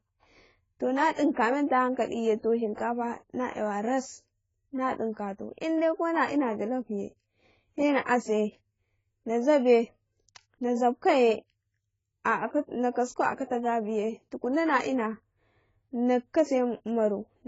to na dinka menta a hankali yi to shinkafa na ''yawa ras na inka tau inde kwana ina jalloy ye se na ase na zabe na zabkaye se nakasu akata gabiye tukunna na'ina nakase maru